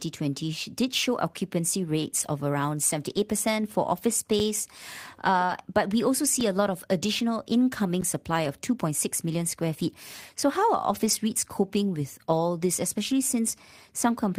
2020, did show occupancy rates of around 78% for office space. Uh, but we also see a lot of additional incoming supply of 2.6 million square feet. So, how are office REITs coping with all this, especially since some